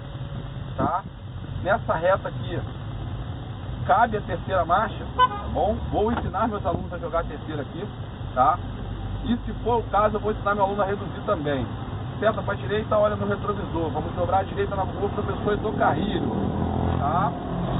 tá? Nessa reta aqui, cabe a terceira marcha, tá bom? Vou ensinar meus alunos a jogar a terceira aqui, tá? E se for o caso, eu vou ensinar meu aluno a reduzir também. Seta para a direita, olha no retrovisor. Vamos dobrar a direita na rua, professor do Carrilho, tá?